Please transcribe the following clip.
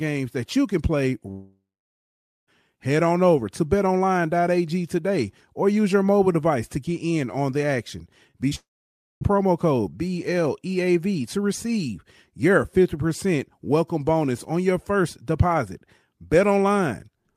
games that you can play Head on over to betonline.ag today or use your mobile device to get in on the action. Be promo code BLEAV to receive your 50% welcome bonus on your first deposit. Bet online,